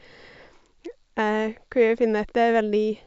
Hvor jeg finner at det er veldig